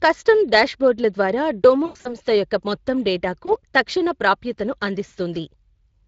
Custom డాష్బోర్డుల ద్వారా Domo సంస్థ యొక్క మొత్తం డేటాకు తక్షణ ప్రాప్యతను అందిస్తుంది.